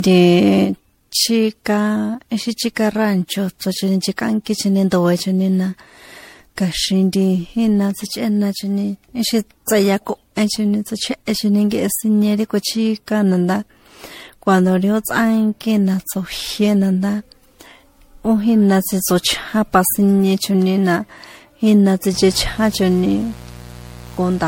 chika ixi chíka ráncho chrochoni nchekꞌánkichoni ndoe̱choni na kja̱xin nti jína sichꞌénachoni ixi tsꞌeyakohechoni tsochjéhechoni nkehe sinie ri kochika na ndá cuanro ri ó tsꞌánki na tso̱jié na ndá ó jína tsochján pa siniechoni na jína tsinchechjáchoni con